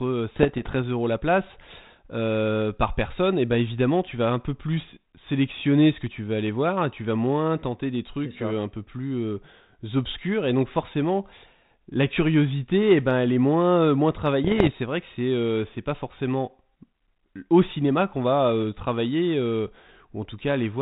entre 7 euh, et 13 euros la place par personne, et eh bah ben, évidemment, tu vas un peu plus sélectionner ce que tu veux aller voir, tu vas moins tenter des trucs un peu plus obscurs, et donc forcément, la curiosité, et eh ben, elle est moins, moins travaillée, et c'est vrai que c'est, c'est pas forcément au cinéma qu'on va travailler, ou en tout cas aller voir